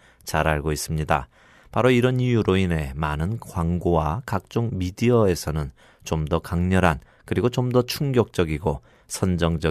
잘 알고 있습니다. 바로 이런 이유로 인해 많은 광고와 각종 미디어에서는 좀 더 강렬한 그리고 좀 더 충격적이고 선정적인